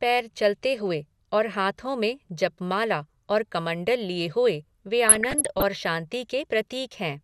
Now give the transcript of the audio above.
पैर चलते हुए और हाथों में जपमाला और कमंडल लिए हुए वे आनंद और शांति के प्रतीक हैं।